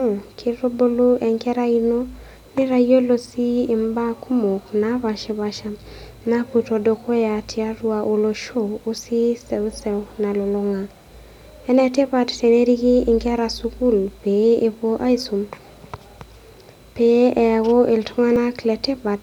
kitubulu enkerai ino ,nitayiolo si imbaa kumok napashapasha napoito dukuya tiatua olosho oseuseu nalulung'a . Enetipat teneriki inkera sukul pee epuo aisum pee eaku iltung'anak letipat